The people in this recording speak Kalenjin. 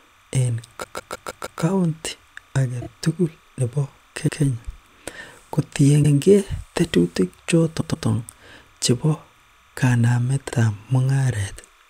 en county agetugul nebo kenya, kotienge tetutik choton chebo kanametab Mung'aret ih,